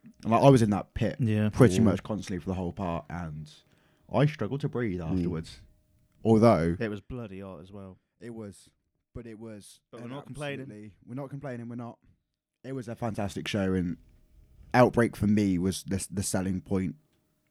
Like I was in that pit Yeah. pretty Yeah. much constantly for the whole part, and I struggled to breathe mm. afterwards. Although It was bloody hot as well. it was, but it was. But we're not complaining. We're not complaining. We're not. It was a fantastic show, and Outbreak for me was the the selling point,